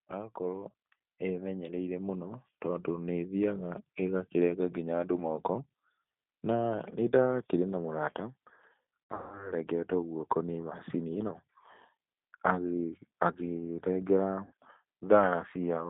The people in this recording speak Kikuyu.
agakorwo emenyereire mũno nĩ tondũ nĩ ĩthĩaga ĩgakĩrega andũ moko, na nĩ ndakĩrĩ na mũrata wa regetwo gũoko nĩ macini ĩno akĩregera thara cia